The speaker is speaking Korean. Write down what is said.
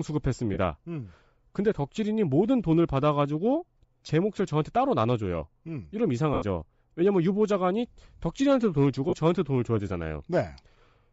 수급했습니다. 음. 근데 덕질인이 모든 돈을 받아가지고 제 몫을 저한테 따로 나눠줘요. 음. 이러면 이상하죠. 왜냐면 유 보좌관이 덕질인한테도 돈을 주고 저한테 돈을 줘야 되잖아요. 네.